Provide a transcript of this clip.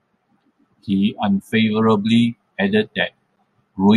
He unfavorably added that Gruen